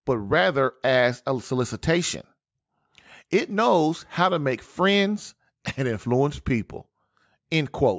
but rather as a solicitation. It knows how to make friends and influence people. End quote.